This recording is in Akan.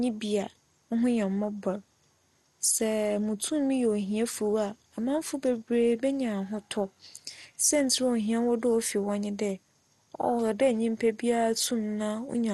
nnyi bi a, wo ho yɛ mbͻbͻr. Sɛ mutum miyi ohia fi hͻ a, amamfo beberee benya ahotͻ. Siantsir a ͻwͻ dɛ ohia fi hͻ nye dɛ, ͻwͻ dɛ nyimpa biara tum na onya